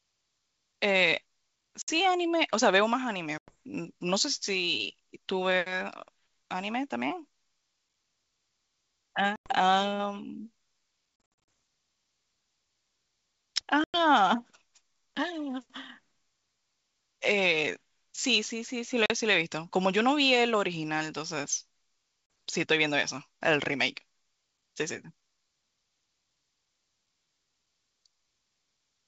Eh, sí, anime, o sea, veo más anime. N- No sé si tú ves anime también. Ah, am, ah, eh, sí, sí, sí, sí lo, sí lo he visto. Como yo no vi el original, entonces sí estoy viendo eso, el remake. Sí, sí.